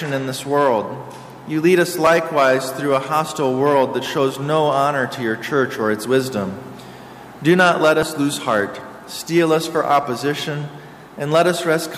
in this world. You lead us likewise through a hostile world that shows no honor to your church or its wisdom. Do not let us lose heart. Steel us for opposition and let us rest